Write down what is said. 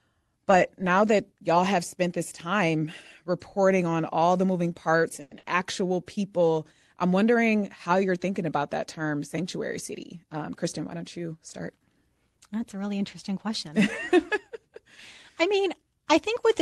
But now that y'all have spent this time reporting on all the moving parts actual people, I'm wondering how you're thinking about that term, sanctuary city. Um, Kristen, why don't you start? That's a really interesting question. I mean, I think what